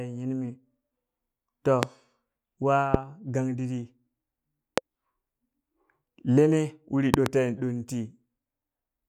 nyinmi to, waa gandidi lini uri ɗo teen ɗon tii